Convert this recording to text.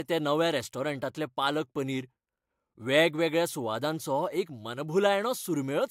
त्या नव्या रेस्टॉरंटांतलें पालक पनीर. वेगवेगळ्या सुवादांचो एक मनभुलायणो सुरमेळच